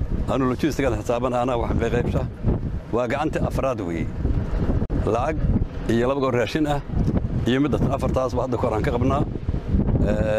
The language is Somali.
anuu lajiistagaan xisaaban anaa wax qaybsha waa gacanta afraad weeye lacag iyo laba raashin ah iyo middatan afartaasba hadda ka hor aan ka qabnaa